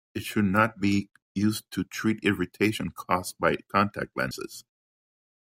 It should not be used to treat irritation caused by contact lenses.